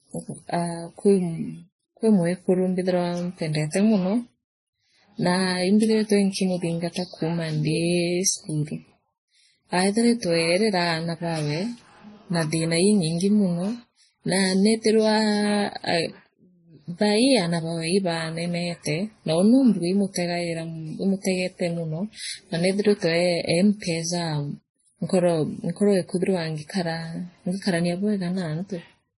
Aa kwi mmwekuru mbthairwa mpendete mono naa imbithiritwe nkimithingata kuuma ndi cukuru aithiritwe akireraana baawe naa thira inyingi mono naa neethirwa aa thaaii aana bawe ibanenete naa uni noo mbuge ii mutegaira m imutegete mono na neethirite ee empejaa nkoro nkoro ee kwithirwa ngikaraa ngikarania bwega naantu